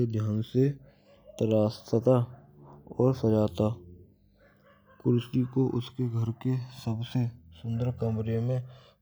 dhyan se tarasta tha. Aur sajata kursi ko uske ghar ke sabse sundar kamre mein